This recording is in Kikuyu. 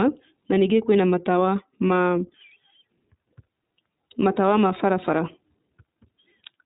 Na ningĩ kwĩna matawa ma matawa ma barabara.